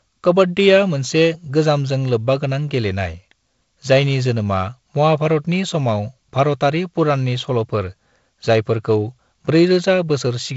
कबड्डीआ मोनसे गोजामजों लोब्बागोनां गेलेनाय, जायनि जोनोमआ महाभारतनि समाव भारतारि पुराननि सल'फोर जायफोरखौ 4000 बोसोर